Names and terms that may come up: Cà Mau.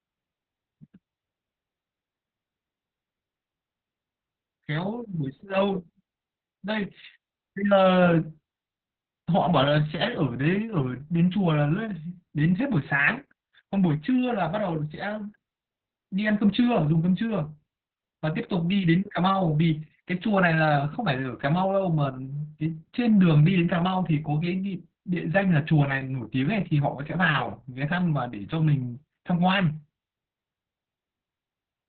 kéo buổi sâu đây bây giờ họ bảo là sẽ ở đấy ở đến chùa là lướt- đến hết buổi sáng còn buổi trưa là bắt đầu sẽ đi ăn cơm trưa dùng cơm trưa và tiếp tục đi đến Cà Mau vì cái chùa này là không phải là ở Cà Mau đâu mà cái trên đường đi đến Cà Mau thì có cái địa, địa danh là chùa này nổi tiếng ấy thì họ sẽ vào ghé thăm và để cho mình tham quan